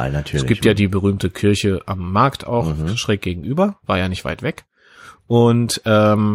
sich, natürlich. es gibt ja ne? die berühmte Kirche am Markt auch mhm. schräg gegenüber, war ja nicht weit weg. Und ähm,